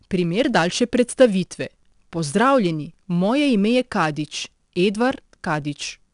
Primer daljše predstavitve: 'Pozdravljeni, moje ime je Kadič, Edvard Kadič.